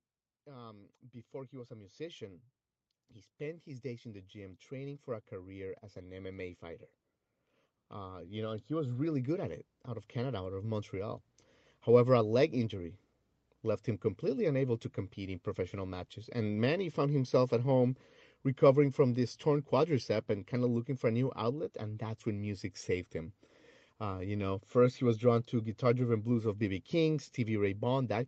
um, before he was a musician, he spent his days in the gym training for a career as an MMA fighter. Uh, you know, he was really good at it out of Canada, out of Montreal. However, a leg injury left him completely unable to compete in professional matches, and Manny found himself at home recovering from this torn quadricep and kind of looking for a new outlet, and that's when music saved him. Uh, you know, first he was drawn to guitar driven blues of B.B. King, Stevie Ray Vaughan, that